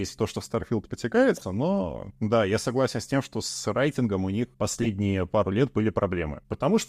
в то, что Starfield потекается, но да, я согласен с тем, что с райтингом у них последние пару лет были проблемы. Потому что